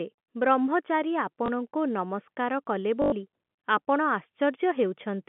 ବ୍ରହ୍ମଚାରୀ ଆପଣଙ୍କୁ ନମସ୍କାର କଲେ ବୋଲି, ଆପଣ ଆଶ୍ଚର୍ଯ୍ୟ ହେଉଛନ୍ତି ।